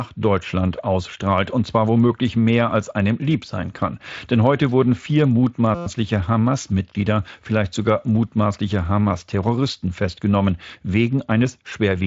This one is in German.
Deutschland ausstrahlt und zwar womöglich mehr als einem lieb sein kann. Denn heute wurden vier mutmaßliche Hamas-Mitglieder, vielleicht sogar mutmaßliche Hamas-Terroristen festgenommen, wegen eines schwerwiegenden